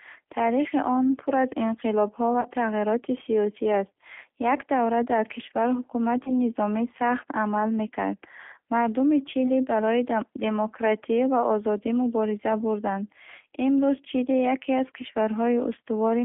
Таърихи он пур аз инқилобҳо ва тағйироти сиёсӣ аст. Як давра дар кишвар ҳукумати низоми сахт амал мекард. Мардуми Чили барои дам демократиӣ ва озодӣ мубориза бурданд. Имрӯз Чили яке аз кишварҳои устувори